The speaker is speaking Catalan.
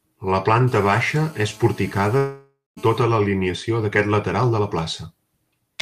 La planta baixa és porticada tota l'alineació d'aquest lateral de la plaça.